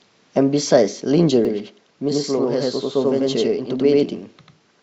and besides lingerie Miss Low has also venture into bedding